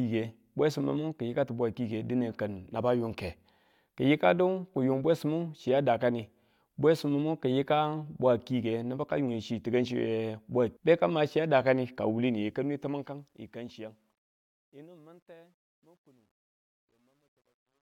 bwesim minu ka yikatu bwakike dine in ki̱n naba yunke kiyika du ki yun bwesimu chi a dakani bwesim mimu ki yika bwakike nibu ka yung chi tikan chi we bwakike beka ma chiya dakani ka nau wuwule niye ka mwe tamang kangu yi kang chiyang yine min te mang kunu yo ma ma twabakike